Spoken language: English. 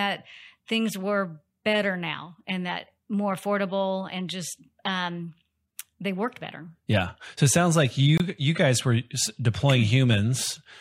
that things were better now and that more affordable and just um, they worked better. Yeah. So it sounds like you you guys were deploying humans